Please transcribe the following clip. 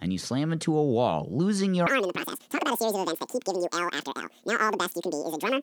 and you slam into a wall, losing your arm in the process. Talk about a series of events that keep giving you L after L. Now all the best you can be is a drummer